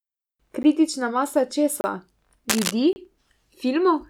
Kritična masa česa, ljudi, filmov?